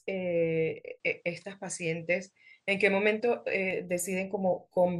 eh, e- estas pacientes, ¿en qué momento eh, deciden como